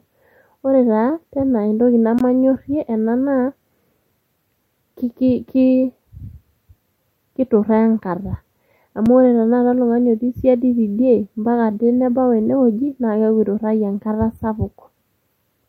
Ore taa entoki tena nemanyorie naa ki kituraa enkata , amu tenakata oltungani otii siadi tidie ompaka ade nebau ene wueji naa keaku iturayie enkata sapuk.